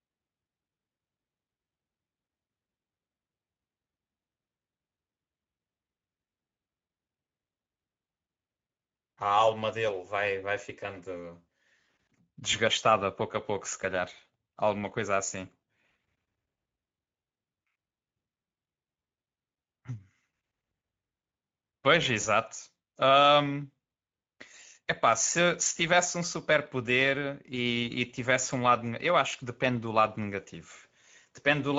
A alma dele vai, vai ficando desgastada pouco a pouco, se calhar. Alguma coisa assim. Pois, exato. Epá, se, se tivesse um superpoder e, e tivesse um lado. neg- Eu acho que depende do lado negativo. Depende do